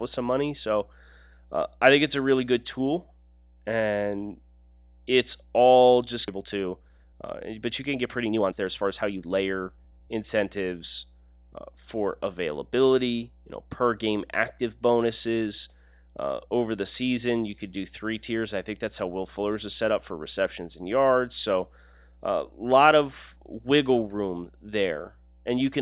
with some money. So uh, I think it's a really good tool, and it's all just agreeable to. Uh, but you can get pretty nuanced there as far as how you layer incentives uh, for availability, you know, per game active bonuses. Uh, over the season, you could do three tiers. I think that's how Will Fuller's is set up for receptions and yards. So a uh, lot of wiggle room there. And you can